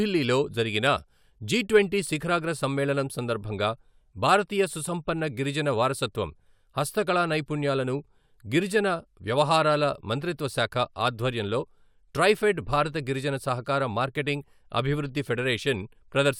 న్యూఢిల్లీలో జరిగిన G twenty శిఖరాగ్ర సమ్మేళనం సందర్భంగా భారతీయ సుసంపన్న గిరిజన వారసత్వం, హస్తకళానైపుణ్యాలను, గిరిజన వ్యవహారాల మంత్రిత్వశాఖ ఆధ్వర్యంలో, ట్రైఫెడ్ భారత గిరిజన సహకార మార్కెటింగ్ అభివృద్ధి ఫెడరేషన్